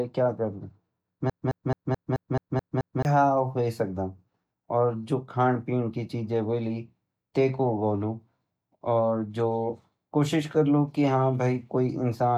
क्या कन मैं जित्थ्या वे सक्दैन अर जू खांड पेंड की चीज़ ववोली वेते ऊगोलू अर कोशिश करलु की हाँ भाई कोई